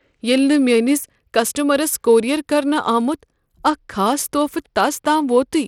ییٚلہ نہٕ میٲنس کسٹمرس کوریر کرنہٕ آمت اکھ خاص تحفہٕ تس تام ووتٕے۔